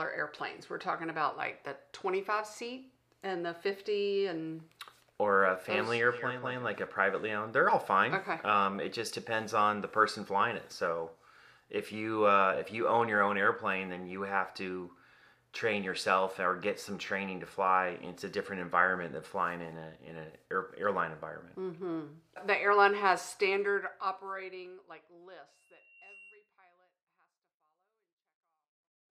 airplanes? We're talking about like the 25 seat and the 50 and or a family airplane, airplane, like a privately owned. They're all fine. Okay. Um, it just depends on the person flying it. So if you uh, if you own your own airplane, then you have to train yourself or get some training to fly It's a different environment than flying in a in an air, airline environment. Mm-hmm. The airline has standard operating like lists that every pilot has to follow and check off